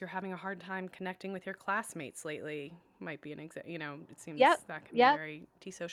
you're having a hard time connecting with your classmates lately. Might be an example, you know, it seems yep. that can yep. be very